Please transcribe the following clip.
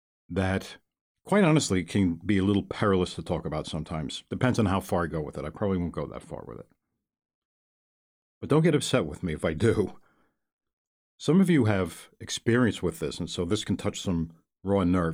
that, quite honestly, can be a little perilous to talk about sometimes. Depends on how far I go with it. I probably won't go that far with it. But don't get upset with me if I do. Some of you have experience with this, and so this can touch some raw nerves.